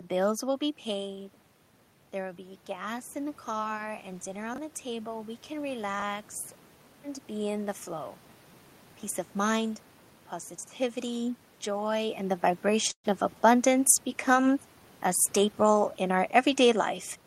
bills will be paid, there will be gas in the car and dinner on the table, we can relax and be in the flow. Peace of mind, positivity, joy, and the vibration of abundance become a staple in our everyday life.